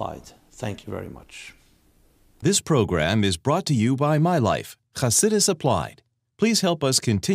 Applied. Thank you very much. This program is brought to you by My Life, Chassidus Applied. Please help us continue